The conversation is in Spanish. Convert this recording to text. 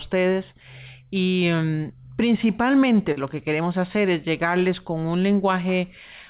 ustedes. Y mm, principalmente lo que queremos hacer es llegarles con un lenguaje